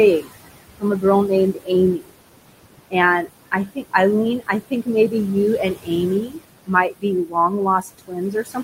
thing from a girl named Amy. And I think, Eileen, I think maybe you and Amy might be long lost twins or something,